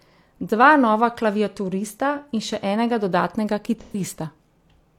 Dva nova klaviaturista in še enega dodatnega kitarista.